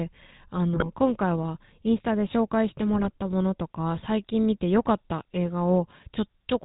あの今回はインスタで紹介してもらったものとか最近見て良かった映画をちょちょ